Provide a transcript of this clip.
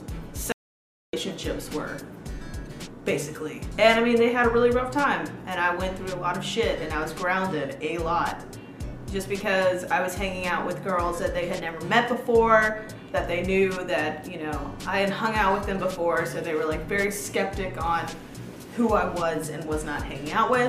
sexual relationships were, basically. And I mean, they had a really rough time, and I went through a lot of shit, and I was grounded a lot just because I was hanging out with girls that they had never met before, that they knew that, you know, I had hung out with them before, so they were like very skeptic on who I was and was not hanging out with.